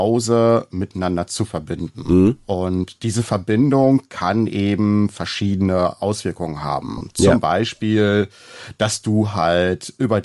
Hause miteinander zu verbinden. Mhm. Und diese Verbindung kann eben verschiedene Auswirkungen haben. Zum ja. Beispiel, dass du halt über